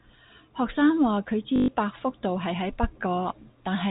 學生話佢知百福道係喺北角，但係